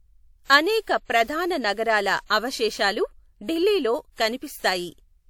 అనేక ప్రధాన నగరాల అవశేషాలు ఢిల్లీలో కనిపిస్తాయి.